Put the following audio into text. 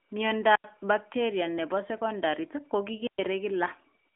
Mnyantoap bacteria ne po seekoontariit ko kikere kila.